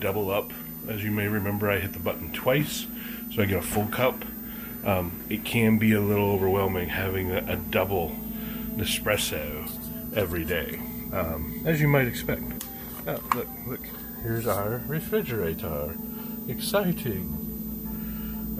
double up. As you may remember, I hit the button twice, so I get a full cup. Um, it can be a little overwhelming having a, a double Nespresso every day, um, as you might expect. Oh, look, look. Here's our refrigerator. Exciting.